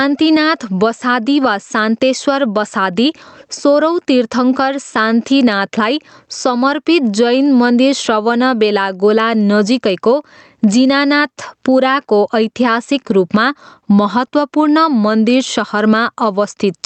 शान्तिनाथ बसादी, वा शान्तेश्वर बसादी, सोह्रौँ तीर्थङ्कर शान्तिनाथलाई समर्पित जैन मन्दिर श्रवणबेलागोला नजिकैको जिनानाथपुराको ऐतिहासिक रूपमा महत्त्वपूर्ण मन्दिर सहरमा अवस्थित